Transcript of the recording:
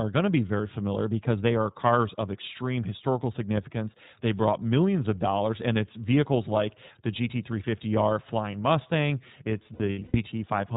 are going to be very familiar because they are cars of extreme historical significance. They brought millions of dollars, and it's vehicles like the GT350R Flying Mustang, it's the GT500